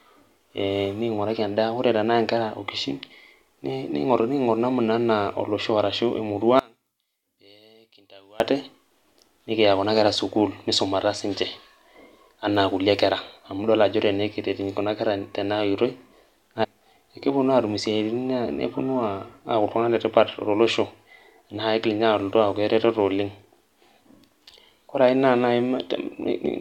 niking'uraki endaa, ore tenaa nkera okishin, niking'oru namuna enaa olosho ashu emurua ang, pee kintau ate, nikiya kuna kera sukuul misumata sinche anaa kulie kera. Amu idol ajo tenikiret kuna kera tena oitoi, na keponu atum isiaitin neponu aku iltung'anak letipat tolosho. Na kigil inye alotu aku ereteto oleng. Kore ai naa nai